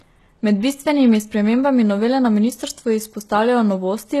Med bistvenimi spremembami novele na ministrstvu izpostavljajo novosti